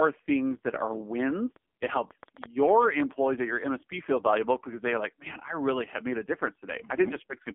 things that are wins. It helps your employees at your MSP feel valuable because they're like, man, I really have made a difference today. Mm-hmm. I didn't mm-hmm. just fix